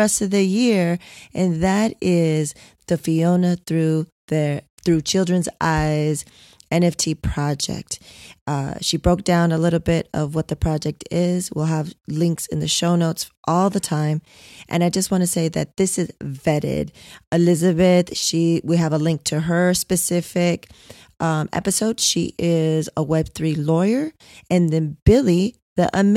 rest of the year. And that is the Fiona through their through children's eyes NFT project. Uh, she broke down a little bit of what the project is. We'll have links in the show notes all the time. And I just want to say that this is vetted. Elizabeth, she we have a link to her specific um, episode. She is a Web3 lawyer. And then Billy, the